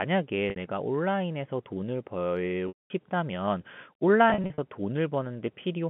만약에 내가 온라인에서 돈을 벌고 싶다면 온라인에서 돈을 버는데 필요한